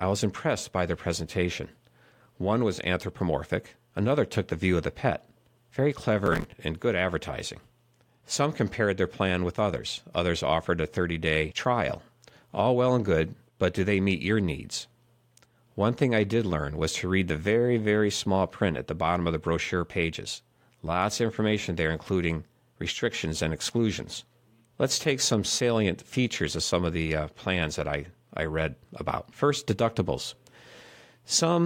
I was impressed by their presentation. One was anthropomorphic, another took the view of the pet. Very clever and, and good advertising. Some compared their plan with others, others offered a 30 day trial. All well and good, but do they meet your needs? One thing I did learn was to read the very, very small print at the bottom of the brochure pages. Lots of information there, including restrictions and exclusions. Let's take some salient features of some of the uh, plans that I, I read about. First, deductibles. Some